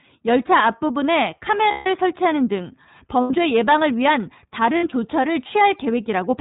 열차 앞부분에 카메라를 설치하는 등 범죄 예방을 위한 다른 조처를 취할 계획이라고